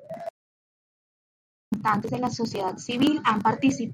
representantes de la sociedad civil han participado